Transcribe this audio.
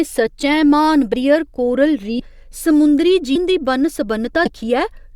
सच्चैं म्हान barrier coral reef समुंदरी जीवन दी बन्न सबन्नता दिक्खियै